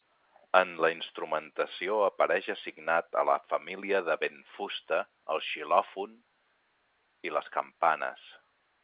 En la instrumentació apareix assignat a la família de vent-fusta, el xilòfon i les campanes.